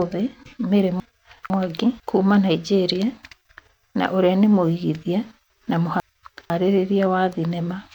ũmũthĩ Mary Mwangi kuma na Nigeria, na ũrĩa nĩ mũigithia na mũharĩrĩria wa thenema